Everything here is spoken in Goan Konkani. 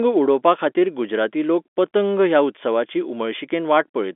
उडोवपाखातीर गुजराती लोक 'पतंग' ह्या उत्सवाची उमळशिकेन वाट पळयतात.